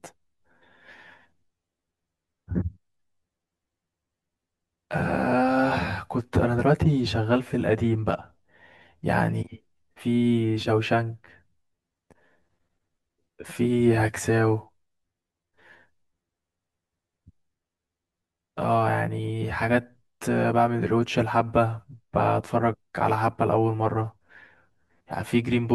آه كنت انا دلوقتي شغال في القديم بقى يعني في شوشانك في هكساو اه يعني حاجات آه، بعمل ريوتش الحبة بتفرج على حبة لأول مرة يعني في جرين